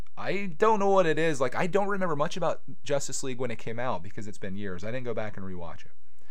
I don't know what it is. Like I don't remember much about Justice League when it came out because it's been years. I didn't go back and rewatch it.